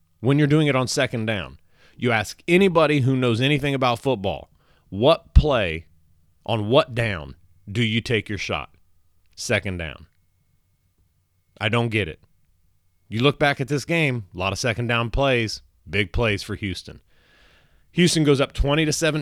when you're doing it on second down. You ask anybody who knows anything about football, what play on what down do you take your shot? Second down. I don't get it. You look back at this game, a lot of second down plays, big plays for Houston. Houston goes up 20 to